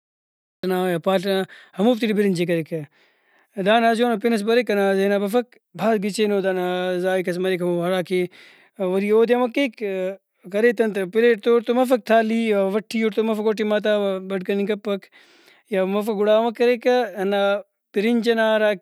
ئنا پال ئنا ہموفتے ٹی برنجے کریکہ دانا جوانو پنس بریک کنا ذہنا بفک بھاز گچینو دانا ذائقس مریک ہمو ہراکہ وری اودے ہمر کیک کرے تہ انت پلیٹ تو اوڑتو مفک تالی وٹی مفک او ٹائما تا بھڈ کننگ کپک یا مفک گڑا ہمر کریکہ ہندا برنج نا ہراکہ